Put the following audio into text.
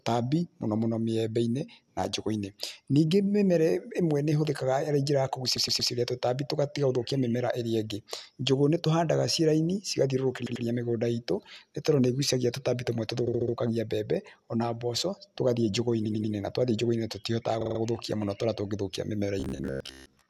tũtambi mũno mũno mĩembe-inĩ na njũgũ-inĩ. Ningĩ mĩmera ĩmwe nĩ ĩhũthĩkaga ĩrĩ njĩra ya kũgucĩrĩria tũtambi tũgatiga gũthũkia mĩmera ĩrĩa ĩngĩ. Njũgũ nĩ tũhandaga ciĩ laini cigathiũrũrũkĩria mĩgũnda itũ nĩ tondũ nĩ igucagĩrĩria tũtambi tũmwe tũthũkagia mbembe ona mboco tũgathiĩ njũgũ-inĩ, na twa thiĩ njũgũ-inĩ tũtihotaga gũthũkia mũno, ta ũrĩa tũngĩthukia mĩmera-inĩ ĩno ĩngĩ.